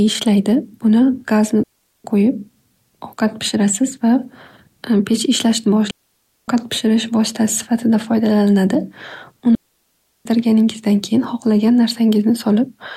yo'l ilan ishlaydi. Bunda sovutgichni ikki qismdan iborat. Birinchi qismi o'rtacha sovutadigan qismi yani bu yerda iz hohlagan turdagi mahsulotlaringizni saqlashingiz mumkin. Tepagi qismi esa bu muzlatadigan qismi bu yerda siz go'sht va judaham